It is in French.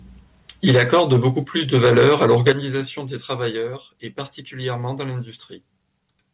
Il accorde beaucoup plus de valeur à l'organisation des travailleurs, et particulièrement dans l'industrie.